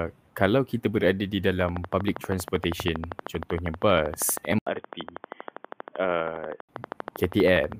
kalau kita berada di dalam public transportation contohnya bus, MRT, uh, ah, KTM